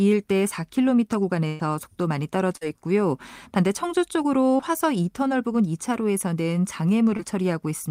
이 일대 4km 구간에서 속도 많이 떨어져 있고요. 반대 청주 쪽으로 화서 2터널 부근 2차로에서는 장애물을 처리하고